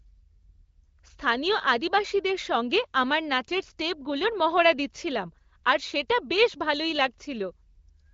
স্থানীয় আদিবাসীদের সঙ্গে আমার নাচের স্টেপগুলোর মহড়া দিচ্ছিলাম আর সেটা বেশ ভালোই লাগছিল।